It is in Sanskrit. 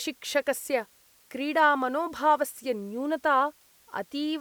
प्रशिक्षकस्य क्रीडामनोभावस्य न्यूनता अतीव